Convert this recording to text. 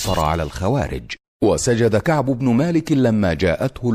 على الخوارج وسجد كعب بن مالك لما جاءته